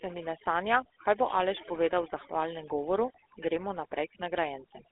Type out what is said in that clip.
se mi ne sanja, kaj bo Aleš povedal v zahvalnem govoru, gremo naprej k nagrajencem.